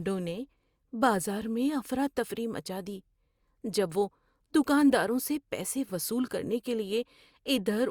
غنڈوں نے بازار میں افراتفری مچا دی جب وہ دکانداروں سے پیسے وصول کرنے کے لیے ادھر